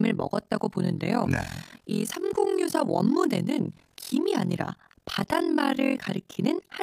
먹었다고 보는데요. 네. 이 삼국유사 원문에는 김이 아니라 바닷말을 가리키는